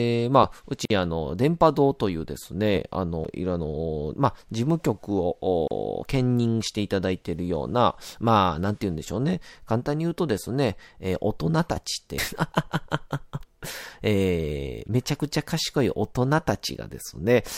まあ、うち、あの、電波堂というですね、あの、いろの、まあ、事務局を兼任していただいているような、まあ、なんて言うんでしょうね。簡単に言うとですね、えー、大人たちってえー、めちゃくちゃ賢い大人たちがですね、